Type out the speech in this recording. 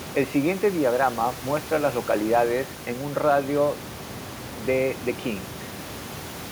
El siguiente diagrama muestra a las localidades en un radio de de King.